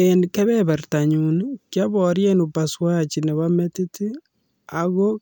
"Eng kebebertanyu kiaborie upasuaji nebo metit ago